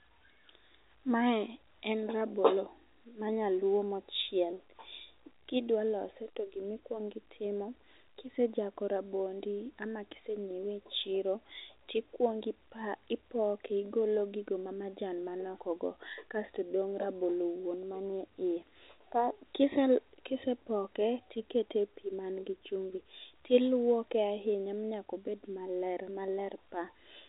Mae en rabolo mar nyaluo machiek. Kidwa lose to gimi kwong itimo kisejako rabondi ama kisenyiwe e chiro ,tikwong ipa ipok eigolo gik ma majan man oko go kasto dong' rabolo. Kisepoke tikete epii man gi chumvi tilyonke ahinya nyako bed maler maler paa